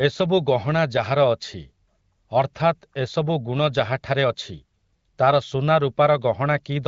ଏସବୁ ଗହଣା ଯାହାର ଅଛି, ଅର୍ଥାତ୍ ଏସବୁ ଗୁଣ ଯାହାଠାରେ ଅଛି, ତା'ର ସୁନା ରୂପାର ଗହଣା କି